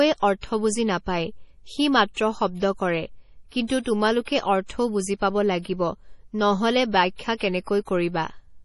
অৰ্থ বুজি নাপায় সি মাত্ৰ শব্দ কৰে কিন্তু তোমালোকে অৰ্থও বুজি পাব লাগিব ন হলে ব্যাখ্যা কেনেকৈ কৰিবা?